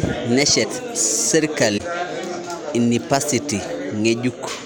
neshet serikali inipasiti ngejuk